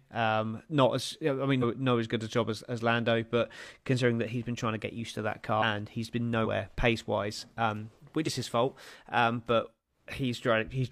Um, not as I mean, no, no as good a job as, as Lando, but considering that he's been trying to get used to that car and he's been nowhere pace wise, um, which is his fault. Um, but he's dragged he's